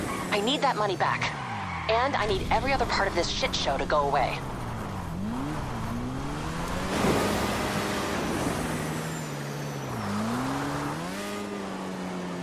I need that money back. And I need every other part of this shit show to go away.